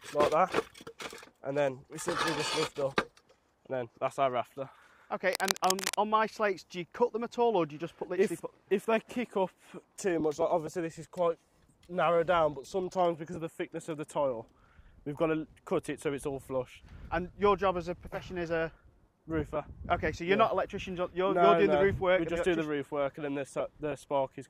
like that. And then we simply just lift up. And then that's our rafter. Okay, and um, on my slates, do you cut them at all or do you just put literally... If, put... if they kick up too much, like obviously this is quite narrow down, but sometimes because of the thickness of the tile, we've got to cut it so it's all flush. And your job as a profession is a roofer. Okay, so you're yeah. not electricians. You're, no, you're doing no. the roof work. We just do the roof work, and then the the sparkies